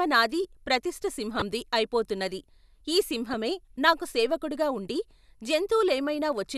నాదీ ప్రతిష్ఠ సింహందీ అయిపోతున్నది ఈ సింహమే, నాకు సేవకుడుగా ఉండి జంతువులేమైనా